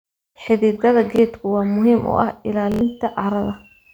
Xididada geedku waa muhiim u ah ilaalinta carrada.